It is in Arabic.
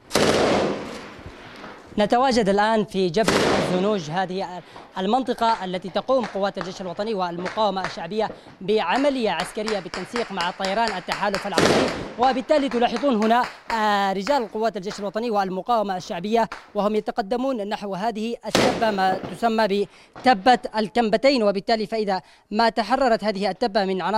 نتواجد الآن في جبل الزنوج هذه المنطقة التي تقوم قوات الجيش الوطني والمقاومة الشعبية بعملية عسكرية بالتنسيق مع طيران التحالف العسكري وبالتالي تلاحظون هنا آه، رجال قوات الجيش الوطني والمقاومة الشعبية وهم يتقدمون نحو هذه التبة ما تسمى بتبة الكمبتين وبالتالي فإذا ما تحررت هذه التبة من